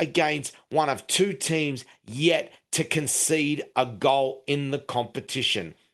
against one of two teams yet to concede a goal in the competition.